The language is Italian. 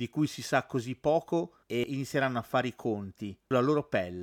cui si sa così poco inizieranno a fare i conti sulla loro pelle